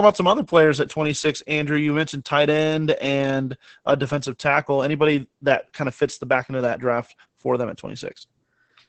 about some other players at 26. Andrew, you mentioned tight end and a defensive tackle. Anybody that kind of fits the back end of that draft for them at 26?